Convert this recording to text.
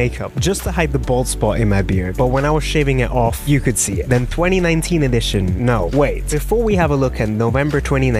makeup just to hide the bald spot in my beard, but when I was shaving it off, you could see it. Then 2019 edition, no, wait. Before we have a look at November